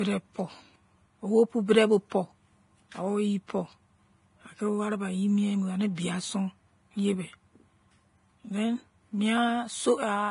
bedei pon, owo bedei pon awo bo yi bo pon akiwaribo mieniiyibo ani biu ason besi teen mia